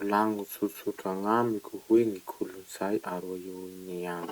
volagno tsotsotra gn'amiko hoe gny kolotsay a Royaux uni agny?